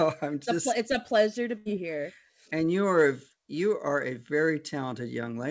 I'm just. It's a, it's a pleasure to be here. And you are a, you are a very talented young